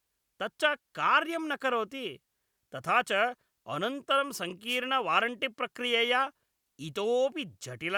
। तच्च कार्यं न करोति । तथा च अनन्तरं सङ्कीर्णवारण्टिप्रक्रियया इतोपि